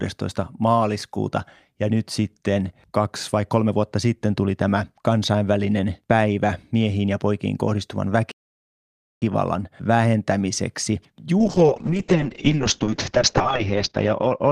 16. maaliskuuta ja nyt sitten kaksi vai kolme vuotta sitten tuli tämä kansainvälinen päivä miehiin ja poikiin kohdistuvan väkivallan vähentämiseksi. Juho, miten innostuit tästä aiheesta ja oletko tavannut